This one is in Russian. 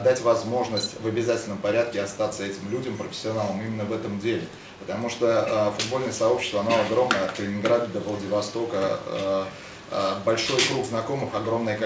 дать возможность в обязательном порядке остаться этим людям, профессионалам, именно в этом деле. Потому что а, футбольное сообщество, оно огромное, от Калининграда до Владивостока, а, Э, большой круг знакомых, огромное